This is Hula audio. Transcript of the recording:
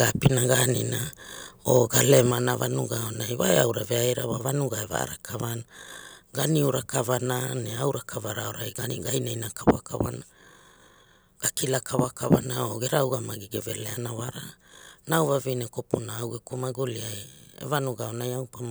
ga apina ga anina or ga euana vanuga aonai wa eau veaira wa vanuga eva rakavana ga niu rakavana ne au rakavara aurai ga ga inaina kawakawa na ga kila kawa kawa na or era ugamagi geve leana wara nao vavine kwapona au geku maguliai e vanuga aunai au